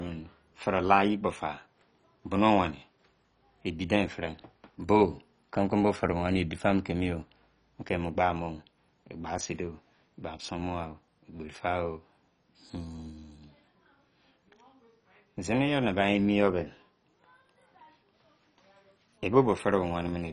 yi mi firii la yi kpo fa bo no weni ebi dein firi bo kimi-kimi bo firi weni ebi faa mo ki emi yo mo ki emo gba mo e gba sin doo eba a sunmogha o pele de egberi fao! Yiin!!, zini yọ nị be a emi yọ b. E bo bo firi be weni de